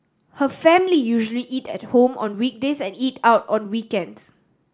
her family usually eat at home on weekdays and eat out on weekends